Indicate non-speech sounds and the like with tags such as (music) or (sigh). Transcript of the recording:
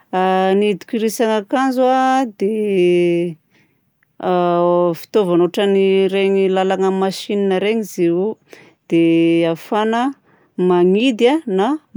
A (hesitation) ny hidikorisan’ny akanjo dia (hesitation) fitaovana ohatran'ireny lalana masinina ireny izy io dia (hesitation) ahafahana manidy a na